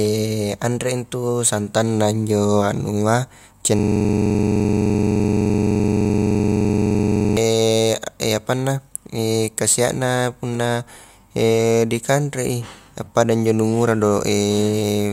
anre itu santanna injo anua apanna, kasia na punna dikanrei appada injo nu ngura do.